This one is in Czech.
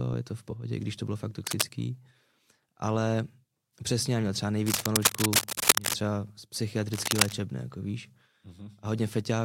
to, je to v pohodě, když to bylo fakt toxický. Ale přesně, já měl třeba nejvíc fanoušků třeba z psychiatrický léčebny, jako víš. Uh-huh. A hodně feťáků